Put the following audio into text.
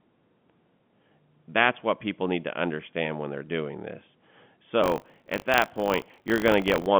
That's what people need to understand when they're doing this. So at that point, you're going to get